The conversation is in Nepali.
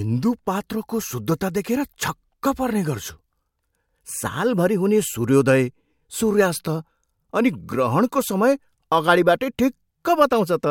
हिन्दू पात्रोको शुद्धता देखेर छक्क पर्ने गर्छु। सालभरि हुने सूर्योदय, सूर्यास्त अनि ग्रहणको समय अगाडिबाटै ठिक्क बताउँछ त!